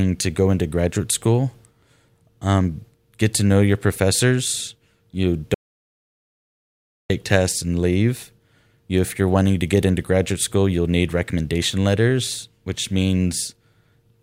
to go into graduate school, um, get to know your professors. You don't take tests, and leave. You, if you're wanting to get into graduate school, you'll need recommendation letters, which means